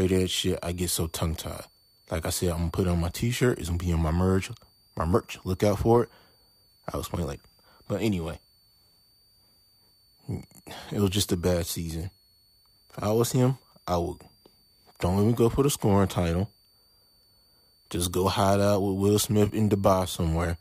at shit, I get so tongue tied. Like I said, I'm gonna put on my t shirt, it's gonna be on my merch my merch. Look out for it. I was playing like, but anyway, it was just a bad season. If I was him, I would don't even go for the scoring title. Just go hide out with Will Smith in Dubai somewhere.